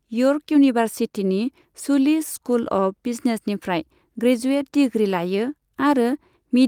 York इउनिभार्सिटीनि Schulich School of बिजनेसनिफ्राय graduate degree लायो आरो